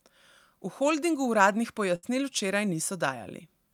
V holdingu uradnih pojasnil včeraj niso dajali.